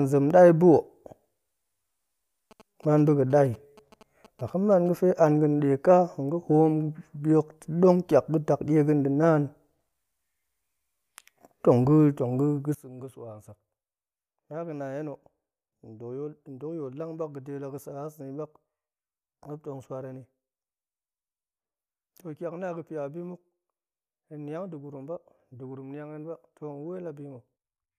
zem ɗai ba o, man ba̱ga̱ ɗai, laga̱man fe an ga̱n ɗe ƙaa tong ga̱ hoom bihok ta̱ɗong nkiak ga̱, daknie ga̱ nda̱ naan, tong ga̱-tong ga̱ ga̱ sa̱ ga̱ swa sak, na ga̱ na hen o ndoyo-ndokyo lang mak laga̱de ga̱ sa̱haas nna̱ i mak muop tong swar hen i oh ƙiak na̱ a ga̱ pia bimuk hen niang nda̱urum ba, nda̱gurum niang hen ba toh hen wel a bi ma̱